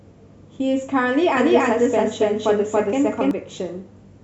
he is currently under suspension for the second conviction